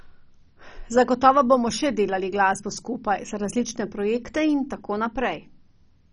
Zagotovo bomo še delali glasbo skupaj, za različne projekte in tako naprej.